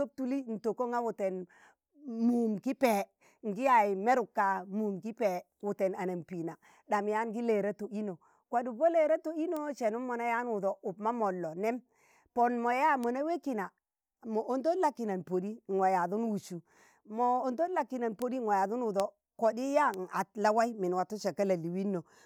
tuli ntokon ga wuten mum ki pee ngi yaaz meruk ka mum ki pee wuten anampiina ɗam yaan ki lerato ino kwaɗuk po lerato, ino senum mo na yaan wudo uk ma molno nem pon mo yaa mo na wee kina mo ondon la kina n'podi n'waa yadun wudsu mo ondon la'kina n'podi n'waa yadun wado kodii yaa n'at la'waii min watu saa ka la'liino